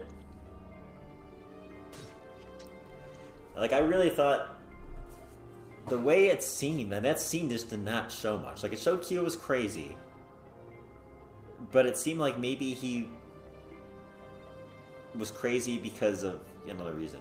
Like, I really thought the way it seemed, and that scene just did not show much. Like, it showed Kyo was crazy, but it seemed like maybe he was crazy because of another reason,